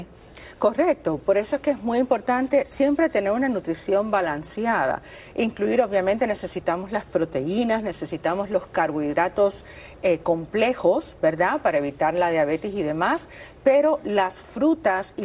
Correcto, por eso es que es muy importante siempre tener una nutrición balanceada, incluir obviamente necesitamos las proteínas, necesitamos los carbohidratos eh, complejos, ¿verdad? Para evitar la diabetes y demás, pero las frutas y